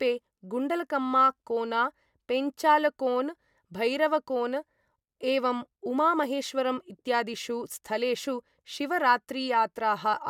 गुंडलकम्मा कोना, पेंचालकोन, भैरवकोन, एवं उमा महेश्वरम् इत्यादिषु स्थलेषु शिवरात्रियात्राः